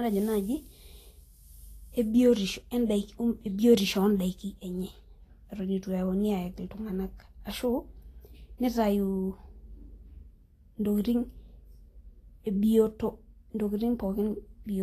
matejo naaji, ebiotisho oodaikin enye. eton eitu eyauni aayaki iltunganak. ashu nitayu intokitin ebioto. intokitin pookin